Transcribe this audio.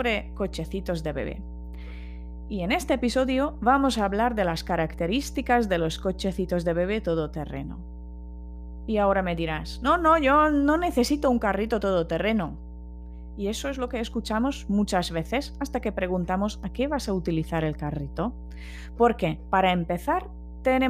sobre cochecitos de bebé. Y en este episodio vamos a hablar de las características de los cochecitos de bebé todoterreno. Y ahora me dirás, no, no, yo no necesito un carrito todoterreno. Y eso es lo que escuchamos muchas veces hasta que preguntamos a qué vas a utilizar el carrito. Porque, para empezar, tenemos